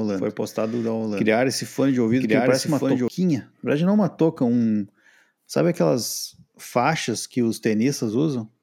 foi postado da Holanda. Criaram esse fone de ouvido que ele parece uma toquinha. Na verdade, não uma touca, um. Sabe aquelas faixas que os tenistas usam?